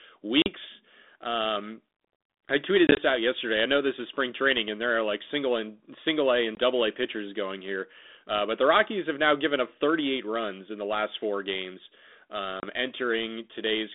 weeks. Um, I tweeted this out yesterday. I know this is spring training, and there are like single and single A and double A pitchers going here, uh, but the Rockies have now given up 38 runs in the last four games. Um, entering today's